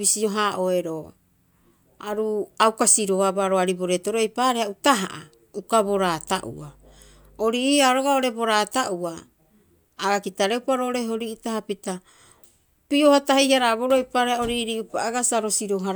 bisio- haa'oeroo, aru a uka siroabaa roari bo reetoro'oro eipaareha utaha'a, uka bo raata'ua. Ori ii'aa roga'a oo'ore bo raata'ua, a aga kitareupa roo'ore Hori'ita, hapita pioha tahi- haraaboroo, eipaareha oriirii'upa agaa sa ro siro-